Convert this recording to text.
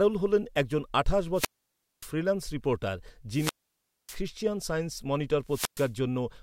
হলেন একজন আঠাশ freelance reporter Christian Science monitor জন্য